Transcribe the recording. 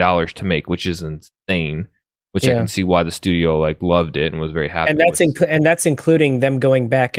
dollars to make, which is insane which yeah. I can see why the studio like loved it and was very happy. And that's inc- and that's including them going back